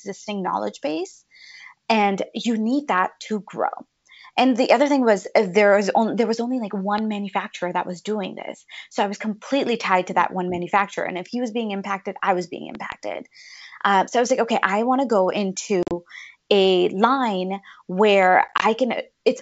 existing knowledge knowledge base and you need that to grow and the other thing was uh, there was only, there was only like one manufacturer that was doing this so i was completely tied to that one manufacturer and if he was being impacted i was being impacted uh, so i was like okay i want to go into a line where i can uh, it's